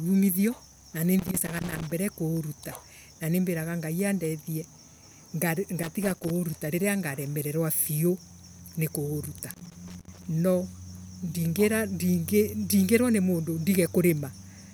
umithiao na ninthiesaga na mbere kuuruta na nimbiraga ngai andethie ngatiga kuuruta riria nyareme rerwa viu ni kuuruta. Noo ndingera. Ndingerwa ni mundu ndige kurima